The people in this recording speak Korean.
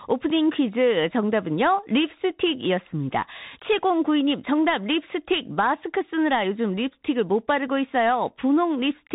오프닝 퀴즈 정답은요. 립스틱이었습니다. 7092님 정답 립스틱 마스크 쓰느라 요즘 립스틱을 못 바르고 있어요. 분홍 립스틱